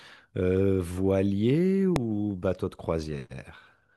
euh, voilier ou bateau de croisière?